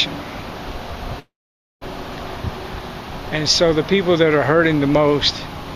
And so the people that are hurting the most,